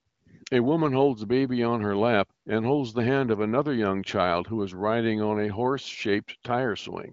A woman holds a baby on her lap and holds the hand of another young child who is riding on a horseshaped tire swing